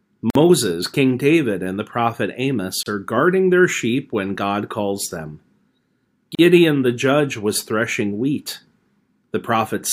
Moses, King David, and the prophet Amos are guarding their sheep when God calls them. Gideon the judge was threshing wheat. The prophet